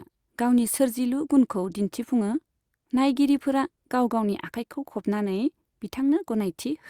गावनि सोरजिलु गुनखौ दिन्थिफुङो, नाइगिरिफोरा गाव गावनि आखाइखौ खबनानै बिथांनो गनायथि